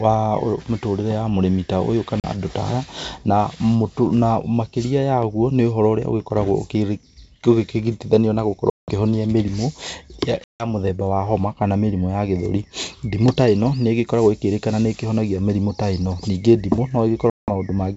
wa mĩtũrire ya mũrĩmi ta ũyũ kana andũ ta aya, na makĩria ya ũguo nĩ ũhoro ũrĩa ũgĩkoragwo ũkĩgiritithanio na ũkĩhonia mĩrimũ mũthemba wa homa kana mĩrimũ ya gĩthũri. Ndimũ ta ĩno nĩgĩkoragwo ĩkĩrĩkana nĩkĩhonagia mĩrimũ ta ĩno. Ningĩ ndimũ nĩgĩkoragwo maũndũ mangĩ